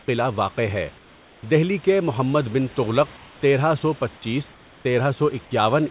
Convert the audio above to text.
قلعہ واقع ہے، دہلی کے محمد بن تغلق تیرہ سو پنچیس تیرہ سو اکیاون